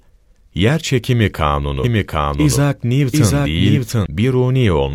Yer çekimi kanunu Isaac Newton değil, Biruni